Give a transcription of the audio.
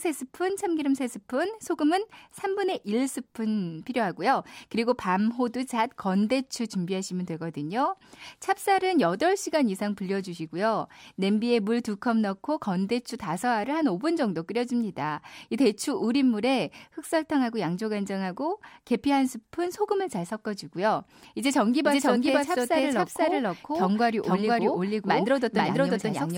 세스푼 참기름 세스푼 소금은 3분의 1스푼 필요하고요. 그리고 밤, 호두, 잣, 건대추 준비하시면 되거든요. 찹쌀은 8시간 이상 불려주시고요. 냄비에 물 2컵 넣고 건대추 5알을 한 5분 정도 끓여줍니다. 이 대추 우린물에 흑설탕하고 양조 간장하고 계피 한 스푼, 소금을 잘 섞어주고요. 이제 전기밥솥에 찹쌀을 넣고 견과류 올리고 만들어뒀던 버무던 양념을 잘